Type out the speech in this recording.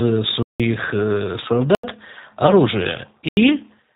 э, своих э, солдат оружие и